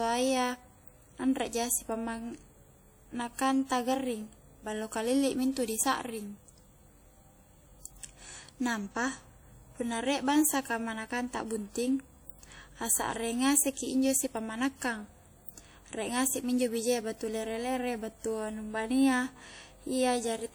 tutoayya anre ja si pammanakang ta garring ballo kalilli mi intu disakring nampa punna rie bangsa kamanakang ta bunting a'saekre ngasekki injo sipammanakang riek ngasek mino bijayya battu lere-lere, battu nu ambania iya jari